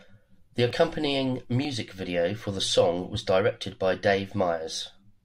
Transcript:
The accompanying music video for the song was directed by Dave Meyers.